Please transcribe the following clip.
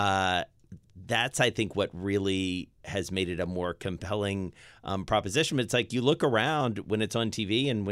Uh, that's I think what really has made it a more compelling um, proposition. But it's like you look around when it's on TV and when